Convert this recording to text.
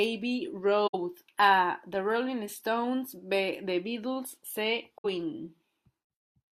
Abbey Road? A. The Rolling Stones, B. The Beatles, C. Queen.